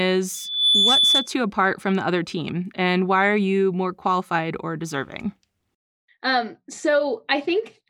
is what sets you apart from the other team, and why are you more qualified or deserving? Um, so I think